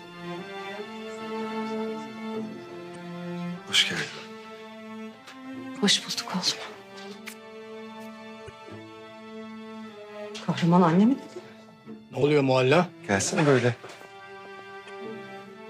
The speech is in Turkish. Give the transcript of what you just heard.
Hoş geldin. Hoş bulduk oğlum. Kahraman anne mi dedi? Ne oluyor mualla? Gelsene böyle.